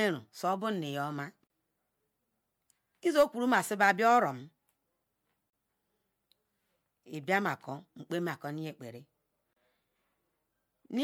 imeren so bonu yo oma iyo o kwuru bia mako nekpal nu ba ekparal